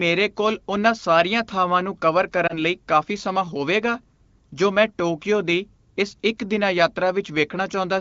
ਮੇਰੇ ਕੋਲ ਉਨ੍ਹਾਂ ਸਾਰੀਆਂ ਥਾਵਾਂ ਨੂੰ ਕਵਰ ਕਰਨ ਲਈ ਕਾਫ਼ੀ ਸਮਾਂ ਹੋਵੇਗਾ ਜੋ ਮੈਂ ਟੋਕੀਓ ਦੀ ਇਸ ਇੱਕ ਦਿਨਾ ਯਾਤਰਾ ਵਿੱਚ ਵੇਖਣਾ ਚਾਹੁੰਦਾ